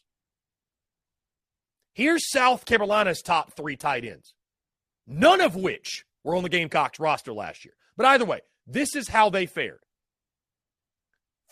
Here's South Carolina's top three tight ends, none of which were on the Gamecocks roster last year. But either way, this is how they fared